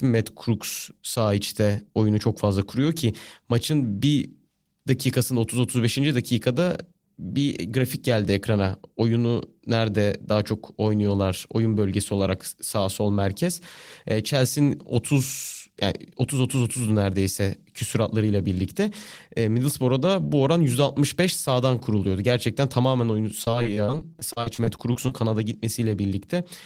Matt Crooks sağ içte oyunu çok fazla kuruyor ki maçın bir dakikasında 30-35. dakikada bir grafik geldi ekrana. Oyunu nerede daha çok oynuyorlar? Oyun bölgesi olarak sağ sol merkez. E, Chelsea'nin 30 yani 30-30-30'du neredeyse küsuratlarıyla birlikte. E, Middlesbrough'da bu oran 165 sağdan kuruluyordu. Gerçekten tamamen oyunu sağa yağan, sağ içi Matt Crooks'un Kanada gitmesiyle birlikte